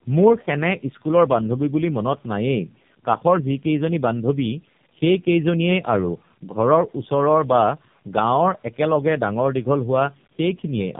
মোৰ সেনে স্কুলৰ বান্ধৱী বুলি মনত নাইয়েই কাষৰ যিকেইজনী বান্ধৱী সেই কেইজনীয়েই আৰু ঘৰৰ ওচৰৰ বা গাঁৱৰ একেলগে ডাঙৰ দীঘল হোৱা সেইখিনিয়েই